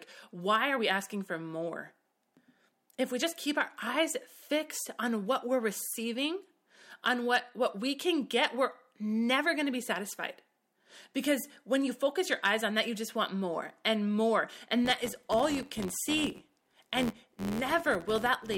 why are we asking for more? If we just keep our eyes fixed on what we're receiving, on what, what we can get, we're never going to be satisfied. Because when you focus your eyes on that, you just want more and more. And that is all you can see. And never will that